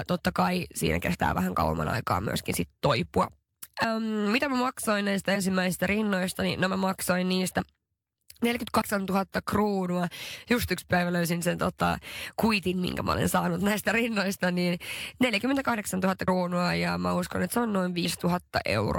totta kai siinä kestää vähän kauemman aikaa myöskin sit toipua. Öm, mitä mä maksoin näistä ensimmäisistä rinnoista, niin no mä maksoin niistä – 48 000 kruunua. Just yksi päivä löysin sen tota, kuitin, minkä mä olen saanut näistä rinnoista, niin 48 000 kruunua ja mä uskon, että se on noin 5 000 euroa,